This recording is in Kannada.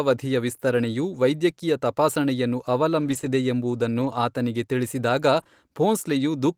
ಸೇವಾವಧಿಯ ವಿಸ್ತರಣೆಯು ವೈದ್ಯಕೀಯ ತಪಾಸಣೆಯನ್ನು ಅವಲಂಬಿಸಿದೆಯೆಂಬುದನ್ನು ಆತನಿಗೆ ತಿಳಿಸಿದಾಗ ಭೋಂಸ್ಲೆಯು